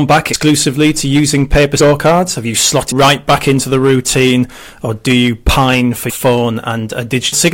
back exclusively to using paper scorecards? Have you slotted right back into the routine, or do you pine for phone and a digital